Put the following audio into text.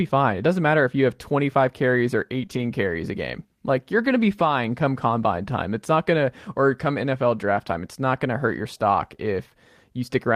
be fine. It doesn't matter if you have 25 carries or 18 carries a game. Like you're gonna be fine come combine time. It's not gonna or come NFL draft time. It's not gonna hurt your stock if you stick